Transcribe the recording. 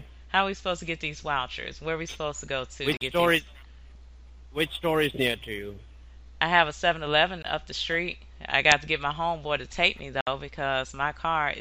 How are we supposed to get these vouchers? Where are we supposed to go to which to get store these? Is, which store is near to you? I have a 7-Eleven up the street. I got to get my homeboy to take me, though, because my car